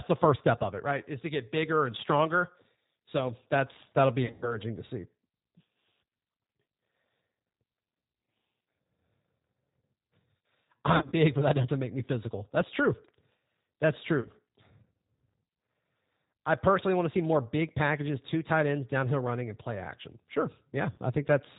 the first step of it, right? Is to get bigger and stronger. So that's that'll be encouraging to see. I'm big, but that doesn't make me physical. That's true. That's true. I personally want to see more big packages, two tight ends, downhill running, and play action. Sure. Yeah. I think that's